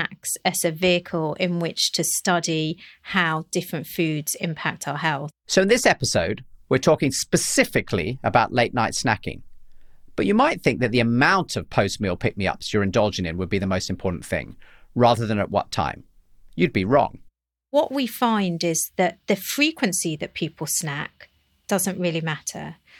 snacks as a vehicle in which to study how different foods impact our health. So, in this episode, we're talking specifically about late night snacking. But you might think that the amount of post meal pick me ups you're indulging in would be the most important thing, rather than at what time. You'd be wrong what we find is that the frequency that people snack doesn't really matter.